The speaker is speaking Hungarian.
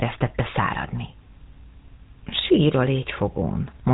eresztette száradni. Sír a légyfogón, mondta